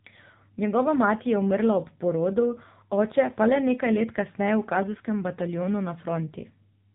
Njegova mati je umrla ob porodu, oče pa le nekaj let kasneje v kazenskem bataljonu na fronti.